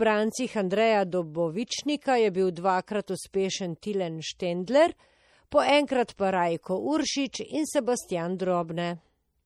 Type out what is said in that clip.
izbrancih Andreja Dobovičnika je bil dvakrat uspešen Tilen Štendler, po enkrat pa Rajko Uršič in Sebastijan Drobne.